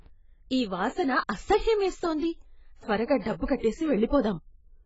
ఈ వాసన అసహ్యమేస్తోంది. త్వరగా డబ్బు కట్టేసి వెళ్లిపోదాం.